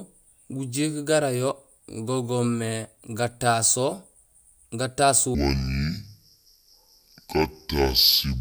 gujéék gara yo go goomé gataso, gataas wañi, gataas